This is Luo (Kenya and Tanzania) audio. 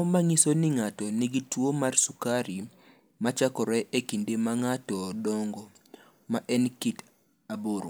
ma nyiso ni ng’ato nigi tuwo mar sukari ma chakore e kinde ma ng’ato dongo, ma en kit 8?